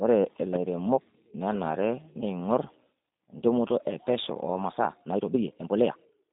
Ore ilairemok nenare neing'or entumoto epesho oomasaa naitobirie empuliya.